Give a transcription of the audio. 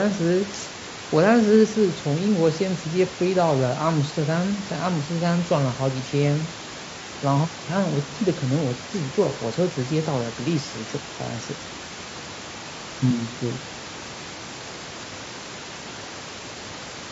当时，我当时是从英国先直接飞到了阿姆斯特丹，在阿姆斯特丹转了好几天，然后好像我记得可能我是自己坐了火车直接到了比利时去了好像是。嗯，对，